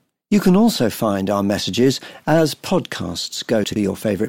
You can also find our messages as podcasts. Go to your favourite